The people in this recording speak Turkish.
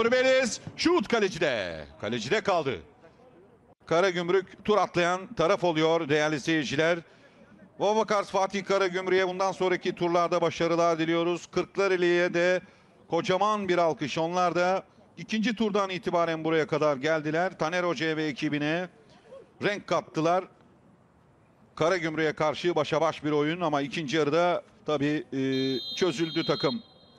Kurbelis şut kalecide. Kalecide kaldı. Kara Gümrük tur atlayan taraf oluyor değerli seyirciler. Vavakars Fatih Karagümrük'e bundan sonraki turlarda başarılar diliyoruz. Kırklareli'ye de kocaman bir alkış. Onlar da İkinci turdan itibaren buraya kadar geldiler. Taner Hoca ve ekibine renk kattılar. Karagümrük'e karşı başa baş bir oyun ama ikinci yarıda tabii e, çözüldü takım.